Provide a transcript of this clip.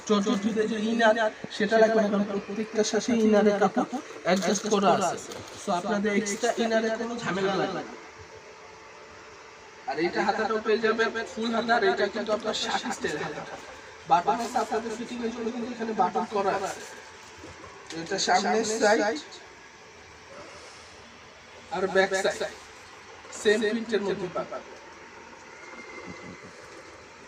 georgette ভিতরে যে inner সেটা লাগবে না কারণ প্রত্যেকটার সাথে ইনারে কাপড় অ্যাডজাস্ট করা আছে সো আপনাদের এক্সট্রা ইনারে কোনো ঝামেলা লাগবে না আর এইটা হাতাটাও পেয়ে যাবেন ফুল হাতা আর এইটা কিন্তু আপনার শার্ট স্টাইল হাতাটা বাটন আছে আপনাদের ফিটিংয়ের জন্য কিন্তু এখানে বাটন করা আছে এটা সামনের সাইড আর ব্যাক সাইড সেম প্রিন্টের মধ্যে পাবেন